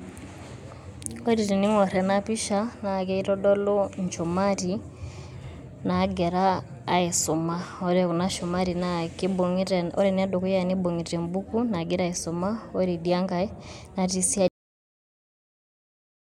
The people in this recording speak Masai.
Ore teniing'orr ena pisha naa kitodolu inchumari naagira aaisuma, ore kuna shumari naa kibung'ita, ore ena edukuya naa nibung'ita embuku nagira aisuma, ore idia ngae natii siadi